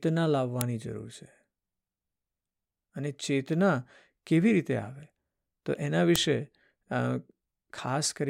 ચેતના લાવવાની જરૂર છે અને ચેતના કેવી રીતે આવે તો એના વિશે ખાસ